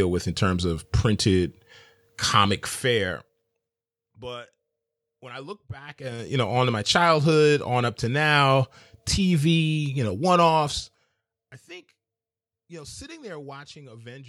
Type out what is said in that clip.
with in terms of printed comic fare. But when I look back and uh, you know, onto my childhood, on up to now, TV, you know, one offs, I think, you know, sitting there watching Avengers